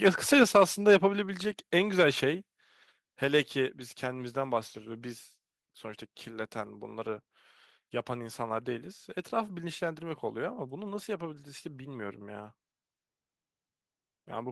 kısacası aslında yapabilebilecek en güzel şey hele ki biz kendimizden bahsediyoruz. Biz sonuçta kirleten bunları yapan insanlar değiliz. Etrafı bilinçlendirmek oluyor ama bunu nasıl yapabiliriz ki bilmiyorum ya. Yani bu